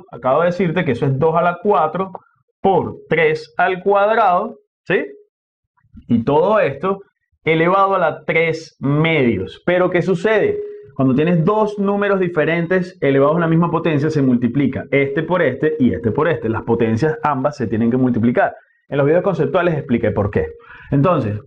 acabo de decirte que eso es 2 a la 4 por 3 al cuadrado, ¿sí? Y todo esto elevado a la 3 medios. Pero ¿qué sucede? Cuando tienes dos números diferentes elevados a la misma potencia, se multiplica este por este y este por este. Las potencias ambas se tienen que multiplicar. En los videos conceptuales expliqué por qué. Entonces,